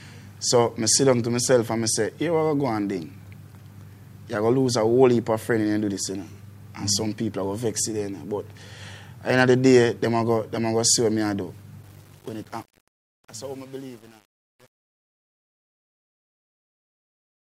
So, I sit down to myself and I say, here I go and ding. You're going to lose a whole heap of friends and do this, you know. And mm. some people are going to vex it, you know. But end of the day, them are go, them are go see what me I do when it happen. That's mm. how I believe in it, you know. Yes. And when I go to Kimani's studio,